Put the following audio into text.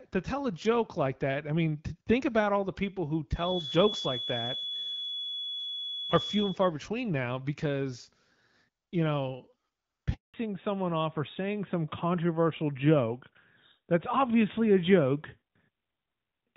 to tell a joke like that. I mean, think about all the people who tell jokes like that are few and far between now because you know, pissing someone off or saying some controversial joke that's obviously a joke